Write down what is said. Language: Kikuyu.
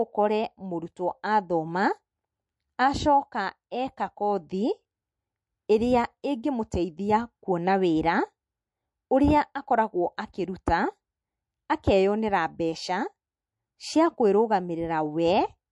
ũkore mũrutwo athoma acoka eka kothi ĩrĩa ĩngĩmũteithia kuona wĩra ũrĩa akoragwo akĩruta akeyonera mbeca cia kwĩrugamĩrĩra we